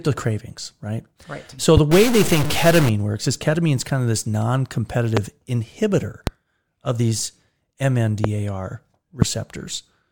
the cravings, right? Right. So the way they think ketamine works is ketamine is kind of this non-competitive inhibitor of these MNDAR receptors.